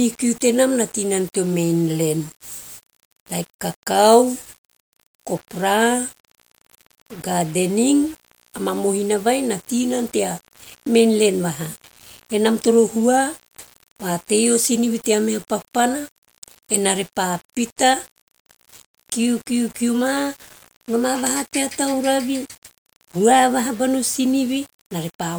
kiu tenam na teinana teo mainland vaha, like kakau, kopra, gardening. Ama mohina vai na tei nana teo mainland, menam toro hua, va tei o sinivi teo mainland, menam toro hua, va tei o sinivi tea meha papana ena repa pita kiu- kiu ma noma vaha tea tauravi hua vaha bana teo sinivi ena repa